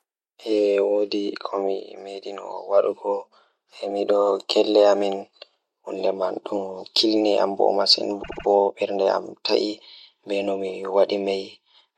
So tawii miɗo waɗa njam e nder adventure ngal, mi waɗataa njiddaade fiyaangu e hoore ngal. Adventure ngal njiddaade sabu njamaaji ngal rewɓe ngal ngal e nguurndam